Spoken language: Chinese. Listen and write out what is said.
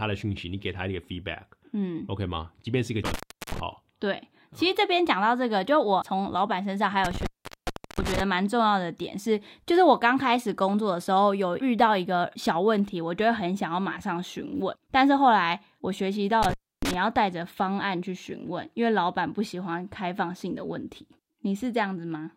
他的讯息，你给他一个 feedback，嗯，OK 吗？即便是一个表号，对。其实这边讲到这个，就我从老板身上还有得蛮重要的点是，就是我刚开始工作的时候有遇到一个小问题，我就会很想要马上询问，但是后来我学习到要带着方案去询问，因为老板不喜欢开放性的问题。你是这样子吗？